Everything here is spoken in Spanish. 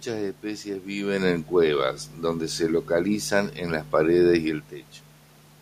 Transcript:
especies viven en cuevas, donde se localizan en las paredes y el techo.